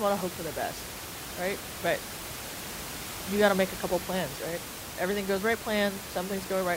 want to hope for the best, right? But you got to make a couple plans, right? Everything goes right plan, some things go right